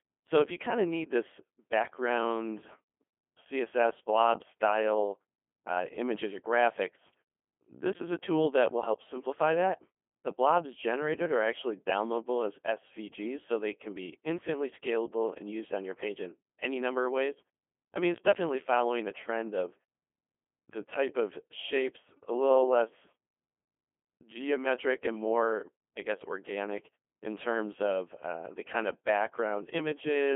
So if you kind of need this background CSS blob style uh, images or graphics. This is a tool that will help simplify that. The blobs generated are actually downloadable as SVGs, so they can be infinitely scalable and used on your page in any number of ways. I mean, it's definitely following a trend of the type of shapes a little less geometric and more, I guess, organic in terms of uh, the kind of background images